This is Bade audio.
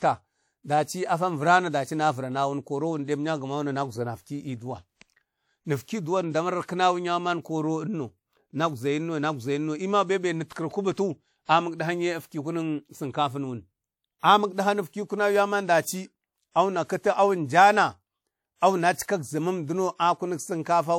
mukkata daci afan vurana daci navaran nawun koro wun deng miyakman koro nakza nafki ii duwa nufki duwan emda markiyauwn yauman koro enno nakzayin no nakzayin no ema bembe netkiru kupbutu amin edkah yee ekfi kunuk sinkafinuyun amin edha efki kinau yauman daci awuna kiti auna ja na awunackan zimum duno akunuk sinkafau